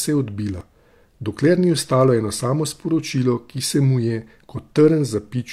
vse odbila, dokler ni ostalo eno samo sporočilo, ki se mu je kot trn zapičilo